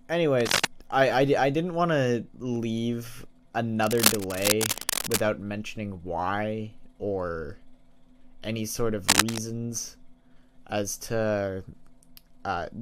anyways, I, I, I didn't want to leave another delay without mentioning why or any sort of reasons as to uh,